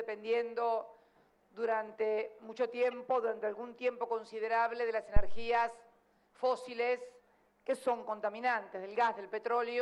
dependiendo durante mucho tiempo, durante algún tiempo considerable de las energías fósiles que son contaminantes, del gas, del petróleo.